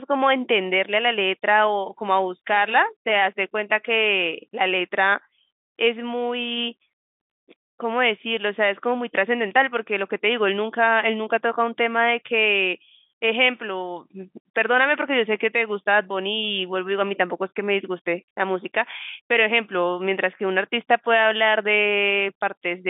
como a entenderle a la letra o como a buscarla, te das de cuenta que la letra es muy ¿cómo decirlo? O sea, es como muy trascendental porque lo que te digo, él nunca, él nunca toca un tema de que, ejemplo, mm, perdóname porque yo sé que te gusta Bad Bunny y vuelvo y digo, a mí tampoco es que me disguste la música, pero ejemplo, mientras que un artista puede hablar de partes